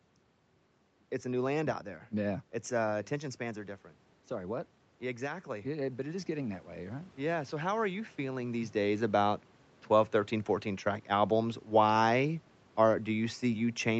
it's a new land out there. Yeah. It's uh, attention spans are different. Sorry, what? Exactly. Yeah, but it is getting that way, right? Yeah. So how are you feeling these days about 12, 13, 14 track albums? Why are do you see you changing